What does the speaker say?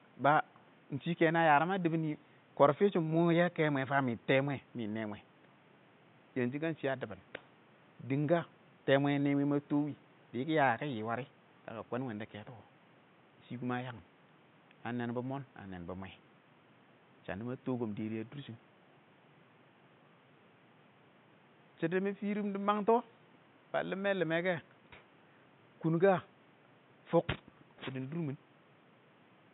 shɪ,ɪng nə yərəm a dɪbɪnɪ kɔrrfɪ ɪng mɔ yɛ kɛmwɛ fə ɪng tɛɛ mwɛ mɪ nɛ mwɛ mɪ tɛɛ mwɛ kə shɪ ə dɪbʊn dɪng kə tɛɛ mwɛ yɛ nɛ mwɛ mə tɔɔ wɪɪn dɪ kɪ yə, dɪ kɪ yɪ wərɪ kəshɪ kə kwən kɛtɔ kʊ shɪ ə yəngɪn ə nɛn bʊ mɔɔn ə nɛnbʊ mwɛ shənɪ ə tɔo kəm dɛrɪ ə dɔr shɪn shɪdo ɪng mɪ fɪrɪm dɪ məng tɔ bə lɪmmɛ-lɪmmɛ kɛ kʊn kə fʊk shɪdɪn dʊrmɪn.